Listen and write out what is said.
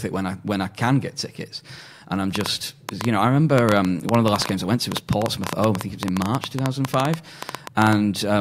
it when I when I can get tickets? and I'm just, you know, I remember um, one of the last games I went to was Portsmouth. Oh, I think it was in March 2005. And